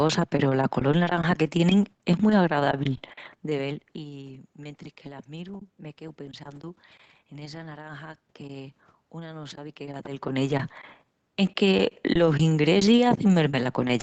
peru la colol naranja que tienin es mu agradabli de vel i mentris que las miru me queu pensandu en essas naranjas que una no sabi qué hazel con ellas, enque los ingresis hazin marmelá con ellas,